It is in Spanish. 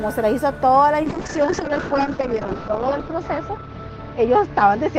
se les hizo toda la inducción sobre el puente, vieron todo el proceso, ellos estaban